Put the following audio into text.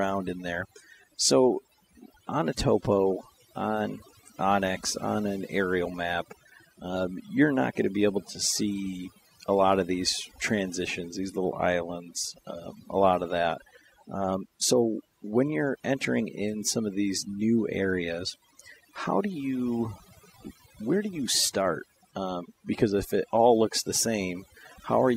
around in there. So on a topo, on onX, on an aerial map, um, you're not going to be able to see a lot of these transitions, these little islands, um, a lot of that. Um, so when you're entering in some of these new areas, how do you, where do you start? Um, because if it all looks the same, how are